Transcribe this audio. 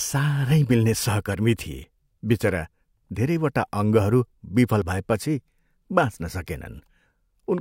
साह्रै मिल्ने सहकर्मी थिए, बिचरा धेरैवटा अङ्गहरू विफल भएपछि बाँच्न सकेनन्।